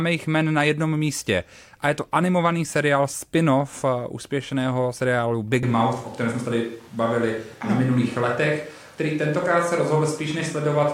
men na jednom místě. A je to animovaný seriál spin-off uh, úspěšného seriálu Big Mouth, o kterém jsme se tady bavili ano. v minulých letech, který tentokrát se rozhodl spíš než sledovat